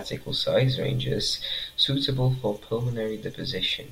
particle size ranges suitable for pulmonary deposition.